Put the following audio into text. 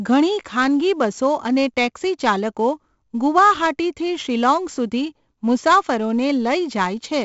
ઘણી ખાનગી બસો અને ટેક્સી ચાલકો ગુવાહાટીથી શિલોંગ સુધી મુસાફરોને લઈ જાય છે.